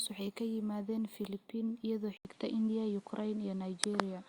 waxay ka yimaadeen Filipiin, iyadoo xigta India, Ukraine, iyo Nigeria.